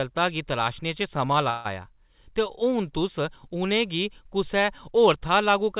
कुशलता गी तराशने च समां लाया, ते हून तुस उʼनें गी कुसै होर थाह्‌र लागू